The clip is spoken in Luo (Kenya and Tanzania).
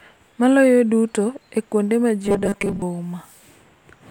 Maloyo duto e kuonde ma ji odak e boma.